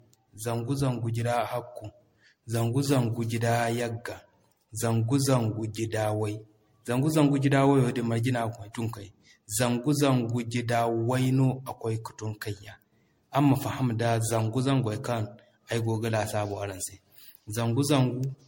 zangu zangu gida hakku, zangu zangu gida yagga, zangu zangu gida way. Zangu zangu gida wayo din marje no aga kwaay tun kay? Zangu zangu gida way no a kwaay ka tun ya. Araŋ ma faham da zangu zangey kaŋ ay goo ga lasaabu araŋ se. Zangu zangu